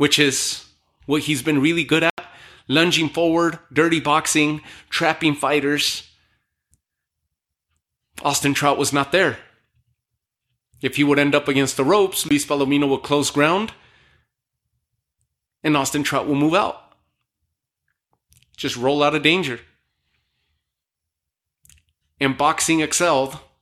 which is what he's been really good at lunging forward, dirty boxing, trapping fighters. Austin Trout was not there. If he would end up against the ropes, Luis Palomino will close ground and Austin Trout will move out. Just roll out of danger. And boxing excelled,